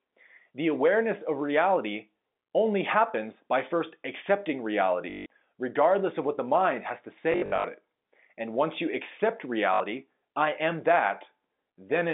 The awareness of reality only happens by first accepting reality, regardless of what the mind has to say about it. And once you accept reality, I am that, then and